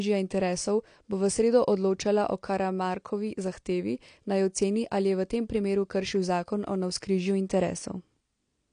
interesov bo v sredo odločala o Karamarkovi zahtevi, naj oceni, ali je v tem primeru kršil zakon o navzkrižju interesov.